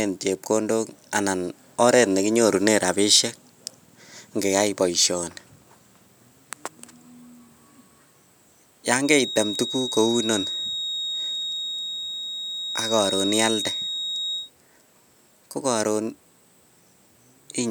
chepkondok anan oreet nekinyorunen rabishek ing'eyai boishoni, yon kaitem tukuk kouu inoni ak koron ialde ko koron